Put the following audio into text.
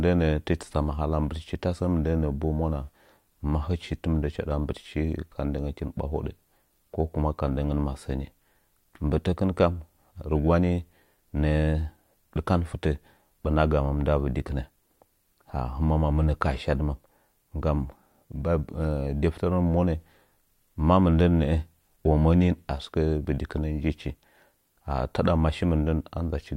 nə'ə tɨchi tsama ma hala mbɨtchi tasə mɨndəni'ə bo mwana mahɨchi timin chaɗa mbɨtɨchi ka ndəngəkin ɓwaɗa ko kuma ka ndəngən masəni mbəte təkɨn kam rɨgulani nə'ə dikan fɨtə ɓɨnagaməm nda vidikinə hɨmən mɨnə kaha shadɨmən nggam bib denfɨərən mɨ monə ma mɨndən nə'ə omə ni asɨkə vɨdikɨnə taɗa mashi mɨndən